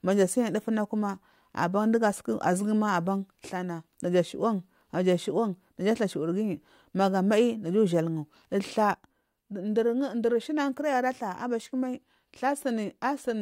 magu apiyan dufuna kuma aban dugusuku azupuma aban tnana naja ashiwan naja ashiuran naja altla shuwurgiyi magu amayi naja ushalgu thla duri shina jan kunayi ara thla abathukuma thla asui